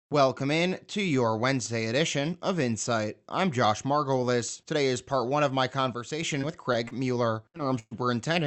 Welcome in to your Wednesday edition of Insight. I'm Josh Margolis. Today is part one of my conversation with Craig Mueller, Interim Superintendent